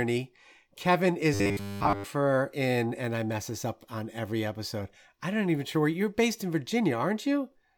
journey. Kevin is a photographer in, and I mess this up on every episode. I don't even sure where you're based in Virginia, aren't you?